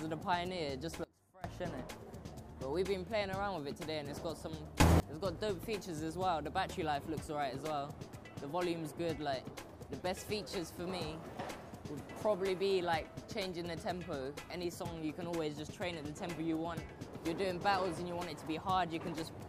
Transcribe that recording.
of the Pioneer, it just looks fresh, innit? But we've been playing around with it today and it's got some it's got dope features as well. The battery life looks alright as well. The volume's good. Like the best features for me would probably be like changing the tempo. Any song you can always just train at the tempo you want. If you're doing battles and you want it to be hard, you can just